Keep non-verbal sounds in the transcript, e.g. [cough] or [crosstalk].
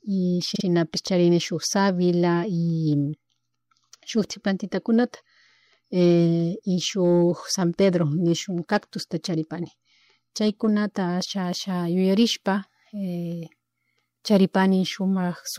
y shinapish charini shuk savila y [noise] shuktik platitakunata, [hesitation] y shuk San pedro, nishun cactusta charipani [noise] chaycunata asha asha yuyarishpa [hesitation] charipani shumak,